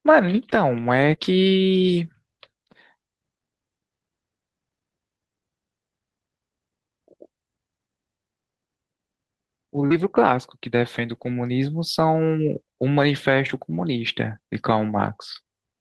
Mano, então, é que o livro clássico que defende o comunismo são o Manifesto Comunista de Karl Marx,